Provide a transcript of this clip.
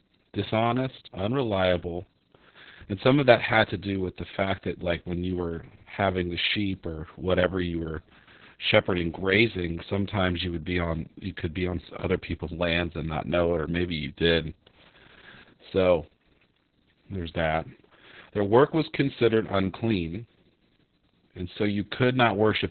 dishonest, unreliable. And some of that had to do with the fact that, like, when you were having the sheep or whatever you were shepherding grazing sometimes you would be on you could be on other people's lands and not know it or maybe you did so there's that their work was considered unclean and so you could not worship